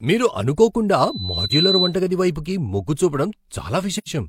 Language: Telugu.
మీరు అనుకోకుండా మాడ్యులర్ వంటగది వైపుకి మొగ్గు చూపటం చాలా విశేషం.